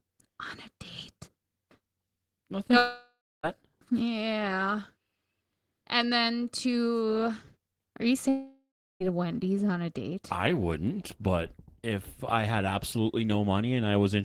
on a date. Nothing with that. Yeah. And then to are you saying to Wendy's on a date? I wouldn't, but if I had absolutely no money and I was